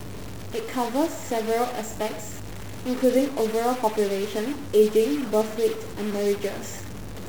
it covers several aspects including overall population ageing birth rate and marriages